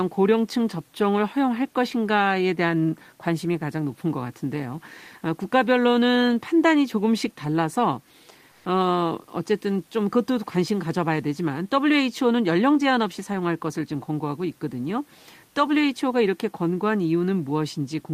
고령층 접종을 허용할 것인가에 대한 관심이 가장 높은 것 같은데요. 어, 국가별로는 판단이 조금씩 달라서 어, 어쨌든 좀 그것도 관심 가져봐야 되지만 WHO는 연령 제한 없이 사용할 것을 지금 권고하고 있거든요. WHO가 이렇게 권고한 이유는 무엇인지